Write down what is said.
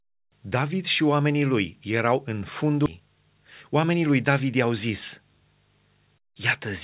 David și oamenii lui erau în fundul Oamenii lui David i-au zis, Iată